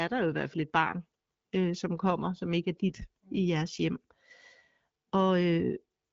der jo i hvert fald et barn, øh, som kommer, som ikke er dit i jeres hjem. Og øh,